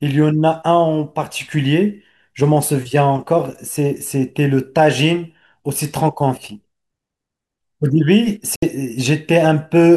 Il y en a un en particulier, je m'en souviens encore, c'est- c'était le tagine au citron confit. Au début, c'est- j'étais un peu